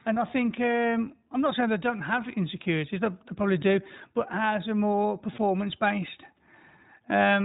And I think um, I'm not saying they don't have insecurities. They, they probably do, but as a more performance based. Um,